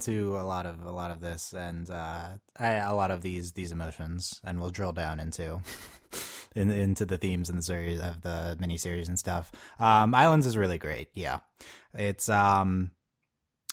into a lot of a lot of this and uh, lot of these these emotions, and we'll drill down into in, into the themes and the series of the miniseries and stuff. Um, Islands is really great. Yeah, it's um,